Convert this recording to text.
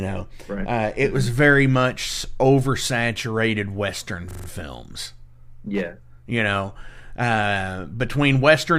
know, right. uh, it was very much oversaturated Western films. Yeah, you know. Uh, between westerns